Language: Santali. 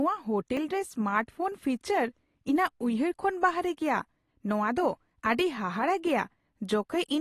ᱱᱚᱶᱟ ᱦᱳᱴᱮᱞ ᱨᱮ ᱥᱢᱟᱨᱴ ᱦᱳᱢ ᱯᱷᱤᱪᱟᱨ ᱤᱧᱟᱹᱜ ᱩᱭᱦᱟᱹᱨ ᱠᱷᱚᱱ ᱵᱟᱦᱨᱮ ᱜᱮᱭᱟ ᱾ ᱱᱚᱶᱟ ᱫᱚ ᱟᱹᱰᱤ ᱦᱟᱦᱟᱲᱟ ᱜᱮᱭᱟ ᱡᱚᱠᱷᱮᱡ